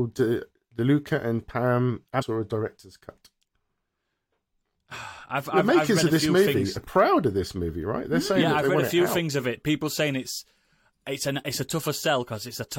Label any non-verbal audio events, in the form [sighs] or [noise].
De- DeLuca and Pam saw a director's cut. [sighs] I've, I've, the makers I've of this movie things. are proud of this movie, right? They're saying yeah. I've read a few things of it. People saying it's it's an it's a tougher sell because it's a